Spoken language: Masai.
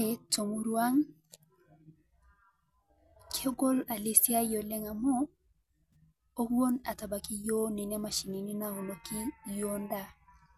tomurua hang kegol ale siyai oleng amuu kowun etabaki yoo nenia mashinini naunoki yoo ndaa